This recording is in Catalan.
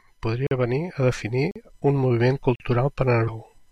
podria venir a definir un moviment cultural paneuropeu.